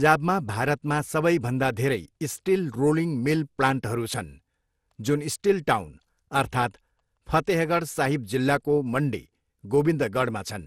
पन्जाबमा भारतमा सबैभन्दा धेरै स्टिल रोलिङ मिल प्लान्टहरू छन्, जुन स्टिल टाउन अर्थात् फतेहगढ साहिब जिल्लाको मन्डी गोबिन्दगढमा छन्।